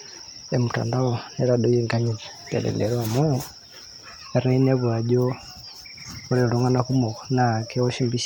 e mtandao nitadoyie enkanyit telelo amu etaa inepu ajo ore iltung'anak kumok naa kewosh